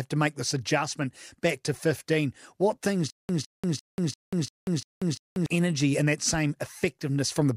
have to make this adjustment back to 15. What things energy and that same effectiveness from the